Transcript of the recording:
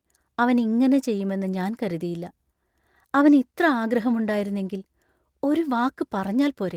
അവൻ ഇങ്ങനെ ചെയ്യുമെന്ന് ഞാൻ കരുതിയില്ല; അവന് ഇത്ര ആഗ്രഹുമുണ്ടായിരുന്നെങ്കിൽ ഒരു വാക്ക് പറഞ്ഞാൽ പോരെ,